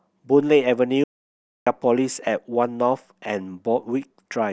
Boon Lay Avenue Mediapolis at One North and Borthwick Drive